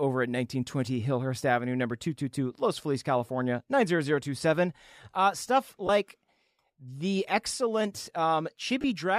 over at 1920 Hillhurst Avenue, number 222, Los Feliz, California, 90027. Uh, stuff like the excellent um, Chibi Dragon